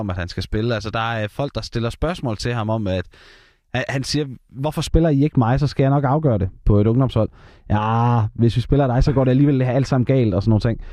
om, at han skal spille. Altså, der er folk, der stiller spørgsmål til ham om, at han siger, hvorfor spiller I ikke mig, så skal jeg nok afgøre det på et ungdomshold. Ja, hvis vi spiller dig, så går det alligevel alt sammen galt og sådan nogle ting.